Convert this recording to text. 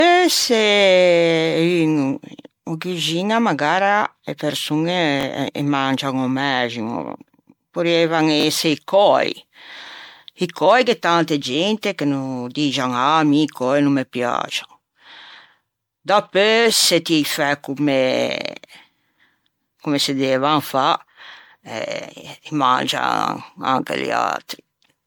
se un î cuxiña magara e personne mangian o mæximo porrieivan ëse i cöi. I cöi gh'é tante gente che dixan "Ah mi i cöi no me piaxan" dapeu se ti î fæ comme se devan fâ eh î mangian anche liatri.